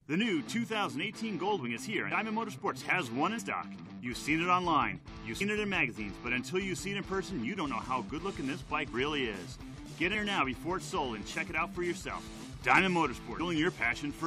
The new 2018 Goldwing is here Diamond Motorsports has one in stock. You've seen it online, you've seen it in magazines, but until you see it in person, you don't know how good looking this bike really is. Get here now before it's sold and check it out for yourself. Diamond Motorsports, fueling your passion for